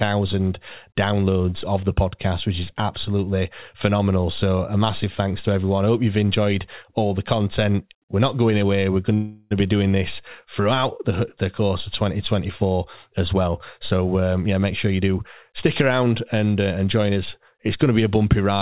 downloads of the podcast, which is absolutely phenomenal. So a massive thanks to everyone. I hope you've enjoyed all the content. We're not going away. We're going to be doing this throughout the, the course of 2024 as well. So um, yeah, make sure you do stick around and uh, and join us it's going to be a bumpy ride,